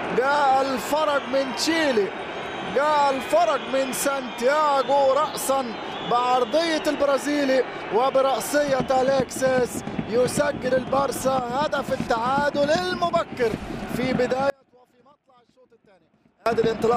جاء الفرج من تشيلي جاء الفرج من سانتياغو رأسا بعرضية البرازيلي وبرأسية أليكسيس يسجل البارسا هدف التعادل المبكر في بداية هذه الانطلاقة